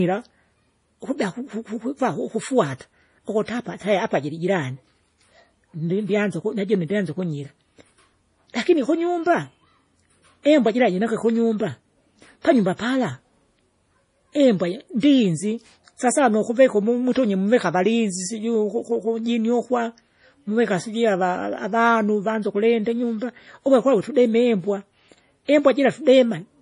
ukubea kukuku kwiva ukufuata, ukuti apa taya apa jirijirani, ndiri ndianze ukune najune ndianze ukunyira. Lakini kunyumba, imbwa jira jinokwe kunyumba, panyumba pala, imbwa je- ndinzi, sawasawa nukuvika umu- mutunye muvika avalinzi sijui ukukunjini ukwa, muvika sijui ava- avanu vanze ukulinda inyumba, uve ukwa utudeme imbwa, imbwa jira tudima,